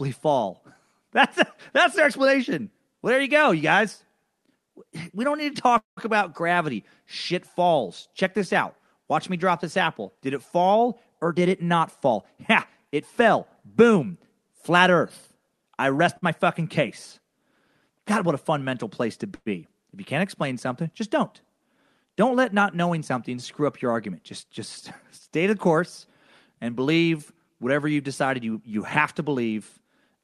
fall." That's a, that's their explanation. Well, there you go, you guys. We don't need to talk about gravity. Shit falls. Check this out. Watch me drop this apple. Did it fall or did it not fall? Ha! It fell. Boom. Flat Earth. I rest my fucking case. God, what a fun mental place to be. If you can't explain something, just don't. Don't let not knowing something screw up your argument. Just just stay the course and believe whatever you've decided you you have to believe